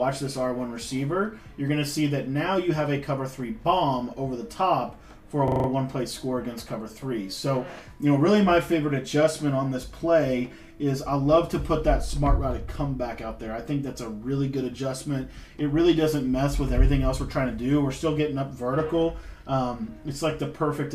Watch this R1 receiver. You're going to see that now you have a cover three bomb over the top for a one play score against cover three. So, you know, really my favorite adjustment on this play is I love to put that smart route come comeback out there. I think that's a really good adjustment. It really doesn't mess with everything else we're trying to do. We're still getting up vertical. Um, it's like the perfect